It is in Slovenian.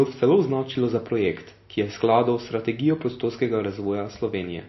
golf celo označilo za projekt, ki je v skladu s strategijo prostorskega razvoja Slovenije.